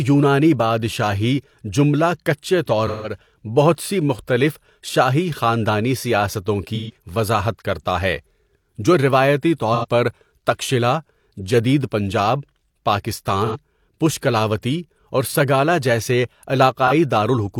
یونانی بادشاہی' جملا کچے طور بہت سی مختلف شاہی خاندانی سیاستوں کی وضاحت کرتا ہے، جو روایتی طور پر تکشلا، جدید پنجاب، پاکستان، پشکلاوتی، اور سگالا جیسے علاقائی دارالحکومتوں